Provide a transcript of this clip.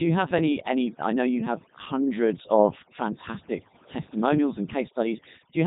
do you have any any i know you have hundreds of fantastic testimonials and case studies. Do you